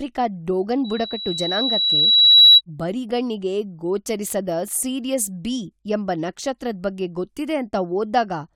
ಆಫ್ರಿಕಾದ್ Dogon ಬುಡಕಟ್ಟು ಜನಾಂಗಕ್ಕೆ ಬರಿಗಣ್ಣಿಗೆ ಗೋಚರಿಸದ್ ಸಿರಿಯಸ್ ಬಿ ಎಂಬ ನಕ್ಷತ್ರದ್ ಬಗ್ಗೆ ಗೊತ್ತಿದೆ ಅಂತ ಓದ್ ದಾಗ